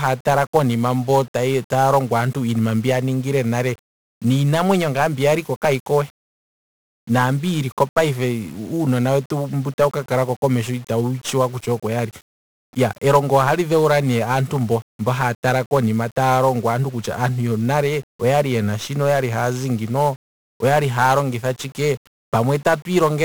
haya tala konima taya lombwele aantu iinima mbi yaningwa nale, niinamwenyo ngaa mbi yaliko kayiko we naambyo yiliko payife, uunona wetu mbu tawu ka kalako komesho itawu tshuwa kutya iinamwenyo mbyono oko yali, elongo ohali dhewula nee aantu mbo haya tala konima taa longo aantu kutya aantu yonale, oyali yena shino, oyali haazi ngino, oyali haya longitha tshike, pamwe tatu ilongeleko